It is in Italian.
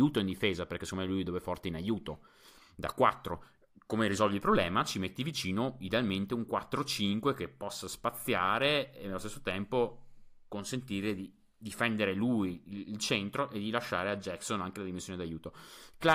aiuto in difesa, perché secondo me lui dove è forte in aiuto. Da 4, come risolvi il problema? Ci metti vicino idealmente un 4-5 che possa spaziare e allo stesso tempo consentire di difendere lui il centro e di lasciare a Jackson anche la dimensione d'aiuto.